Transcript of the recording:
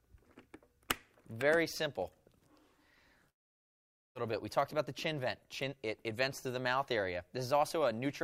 Very simple. little bit. We talked about the chin vent. Chin, it, it vents through the mouth area. This is also a